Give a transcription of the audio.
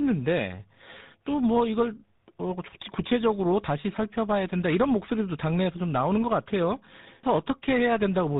했는데 또 뭐 이걸 어, 구체적으로 다시 살펴봐야 된다 이런 목소리도 당내에서 좀 나오는 것 같아요. 그래서 어떻게 해야 된다고